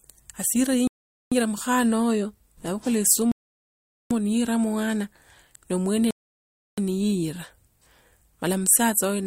hasira yenjila mkhana oyo, yabukula esumu nera mwana na mwene yeira mala musacha